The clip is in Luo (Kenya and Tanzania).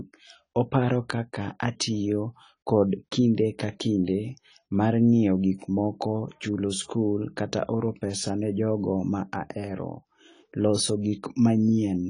oparo kaka atiyo kod kinde ka kinde mar ngiyo gik moko chulo skul kata oro pesa ne jogo ma ahero. Loso gik manyien,